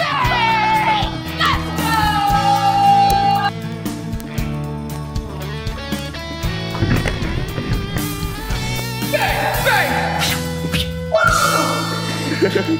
I'm Miles.